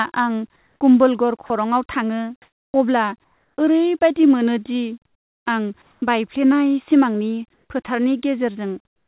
आं कुम्भलगढ़ खरंआव थाङो अब्ला ओरैबादि मोनोदि आं बायफ्लेनाय सिमांनि फोथारनि गेजेरजों